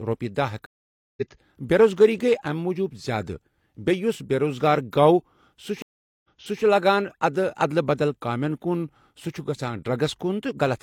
رۄپیِہ دَہ ہؠکان زیٖنِتھ . بیروزگٲری گٔے امہ موٗجوٗب زیاد۔ بیٚیہِ یُس بیروزگار گوٚو سُہ چھُ لَگان پَتہٕ اَدٕ اَدلہِ بدل کامیٚن کُن سُہ چُھ گژھان ڈرگٕس کُن تہٕ غَلط